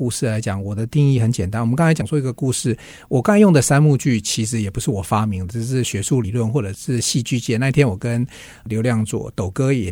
事来讲，我的定义很简单。我们刚才讲说一个故事，我刚才用的三幕剧其实也不是我发明，这是学术理论或者是戏剧界。那天我跟刘亮佐斗哥也